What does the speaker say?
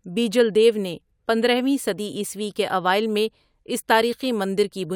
بیجل دیو نے پندرہ ویں صدی عیسوی کے اوائل میں اس تاریخی مندر کی